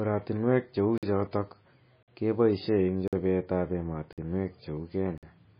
Orotunwek che uchotok ke poishe ing chopet am emotunwek cheu kenya.